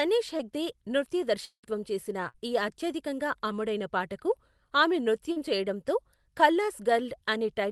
గణేష్ హెగ్డే నృత్య దర్మకత్వం చేసిన ఈ అత్యధికంగా అమ్ముడైన పాటకు ఆమె నృత్యం చేయడంతో ఖల్లాస్ గర్ల్ అనే